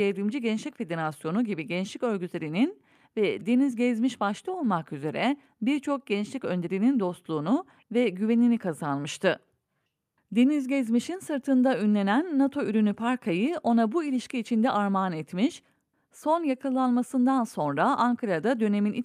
Devrimci Gençlik Federasyonu gibi gençlik örgütlerinin ve Deniz Gezmiş başta olmak üzere birçok gençlik önderinin dostluğunu ve güvenini kazanmıştı. Deniz Gezmiş'in sırtında ünlenen NATO ürünü Parka'yı ona bu ilişki içinde armağan etmiş, son yakalanmasından sonra Ankara'da dönemin